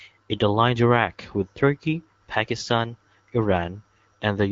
It aligned Iraq with Turkey, Pakistan, Iran and the